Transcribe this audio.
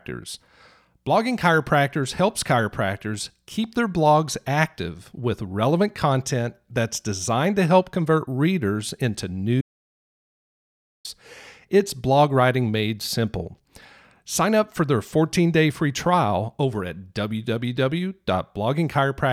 Blogging Chiropractors helps chiropractors keep their blogs active with relevant content that's designed to help convert readers into new It's blog writing made simple. Sign up for their 14 day free trial over at www.bloggingchiropractors.com.